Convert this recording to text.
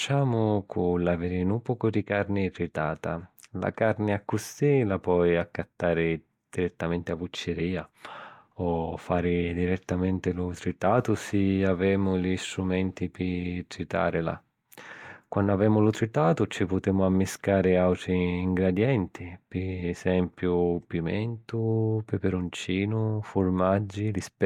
accuminciamu cu l'aviri nu pocu di carni tritata. La carni accussì la poi accattari direttamenti a vucciria o fari direttamenti lu tritatu si avemu li strumenti pi tritatarila. Quannu avemu lu tritatu ci putemu ammiscari autri ngridienti, pi esempiu: pimentu, peperoncinu, furmaggi, li